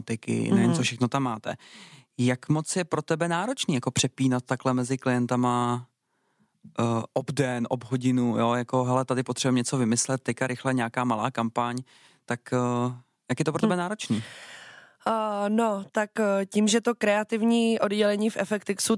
pneumatiky, mm-hmm. nevím, mhm. co všechno tam máte. Jak moc je pro tebe náročný jako přepínat takhle mezi klientama uh, ob den, ob hodinu, jo, jako hele, tady potřebujeme něco vymyslet, teďka rychle nějaká malá kampaň, tak uh, jak je to pro tebe hmm. náročný? Uh, no, tak uh, tím, že to kreativní oddělení v Effectixu